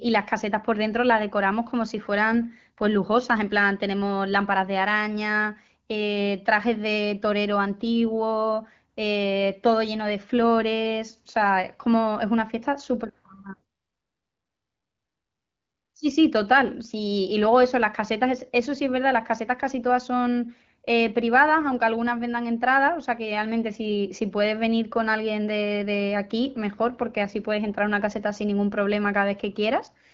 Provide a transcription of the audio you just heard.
y las casetas por dentro las decoramos como si fueran pues lujosas. En plan, tenemos lámparas de araña, eh, trajes de torero antiguo, eh, todo lleno de flores. O sea, es como es una fiesta Sí, sí, total. Sí, y luego eso, las casetas, es- eso sí es verdad, las casetas casi todas son eh, privadas, aunque algunas vendan entradas, o sea que realmente si, si puedes venir con alguien de, de aquí, mejor, porque así puedes entrar a una caseta sin ningún problema cada vez que quieras.